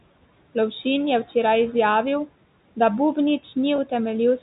Lovšin je včeraj izjavil, da Bubnič ni utemeljil